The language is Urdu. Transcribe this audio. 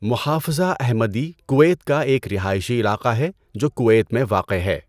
محافظہ احمدی کویت کا ایک رہائشی علاقہ ہے جو کویت میں واقع ہے۔